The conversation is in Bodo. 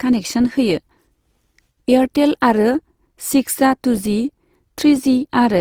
कानेक्शन होयो, एयारटेल आरो सिक्सआ टुजि, थ्रिजि आरो